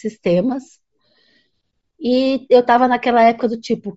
sistemas. E eu tava naquela época do tipo,